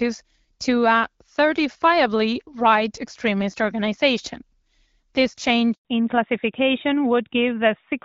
to a certifiably right extremist organization. This change in classification would give the Secret